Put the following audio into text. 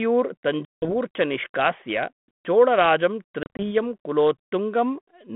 उरैयुर्, तञ्जावुर् च निष्कास्य चोळराजं तृतीयं कुलोत्तुङ्गं